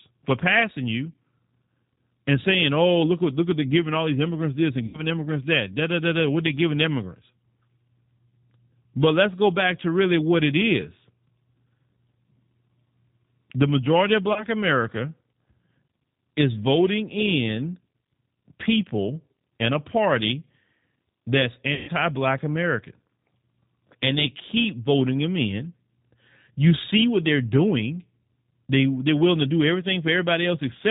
for passing you and saying, "Oh, look what look at the giving all these immigrants this and giving immigrants that." Da da da da. What they giving immigrants? But let's go back to really what it is the majority of black America is voting in people and a party that's anti black American. And they keep voting them in. You see what they're doing. They they're willing to do everything for everybody else except